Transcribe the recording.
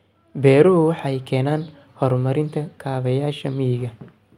Beeruhu waxay keenaan horumarinta kaabayaasha miyiga.